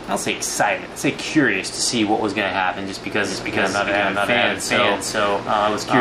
I'll say excited, i say curious to see what was going to happen just because, again, I'm not an avid fan, so uh, I was curious